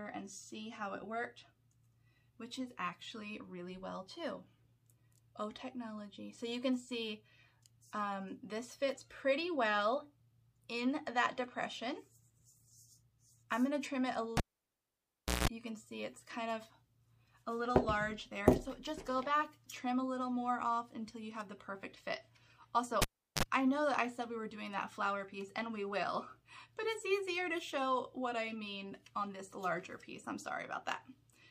and see how it worked, which is actually really well too. Oh, technology. So you can see um, this fits pretty well in that depression. I'm gonna trim it a little You can see it's kind of a little large there. So just go back, trim a little more off until you have the perfect fit. Also, I know that I said we were doing that flower piece, and we will, but it's easier to show what I mean on this larger piece. I'm sorry about that.